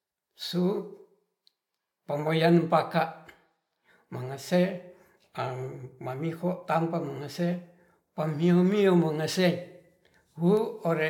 suu pamoyan paka, mengese mamiho tampa mengese pamilumiu mengese huu ore